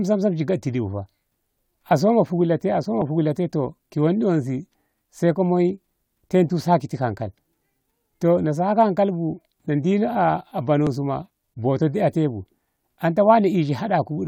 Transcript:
sam shi gyattidi bu fa a soma pupla te a soma pupla te toh ki wonde wonse a ditu a sake hankali toh na saka hankali bu na dino banonsu ma boto deƙa te bu ana ta wane ishi haɗaku bu